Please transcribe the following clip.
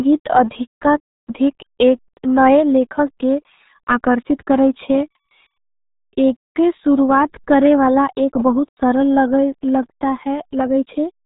संगीत अधिकाधिक एक नए लेखके आकर्सित करेच्छे। एक के सुरुवात करेवाला एक बहुत सरल लगेच्छे